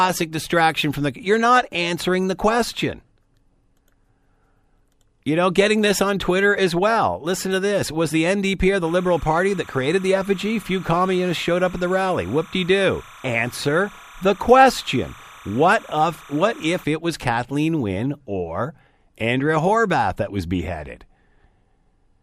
classic distraction from the. You're not answering the question. You know, getting this on Twitter as well. Listen to this. Was the NDP or the Liberal Party that created the effigy? Few communists showed up at the rally. Whoop de doo. Answer the question. What if, what if it was Kathleen Wynne or Andrea Horwath that was beheaded?